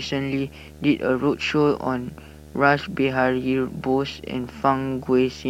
recently did a roadshow on Rash Behari Bose and Fang Guixiang